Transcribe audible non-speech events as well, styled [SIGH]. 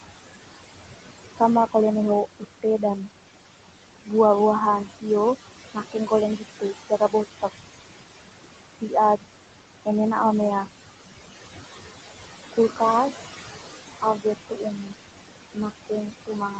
Cama kole neho ute dan wua buahan sio, nakeng kole nggitu jaga botek. [UNINTELLIGIBLE] di'a eme na one kulkas awet tu'ung nakeng toe manga